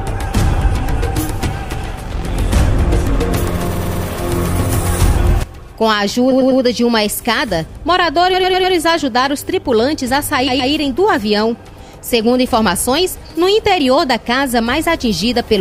Com a ajuda de uma escada, moradores ajudaram os tripulantes a saírem do avião. Segundo informações, no interior da casa mais atingida pelo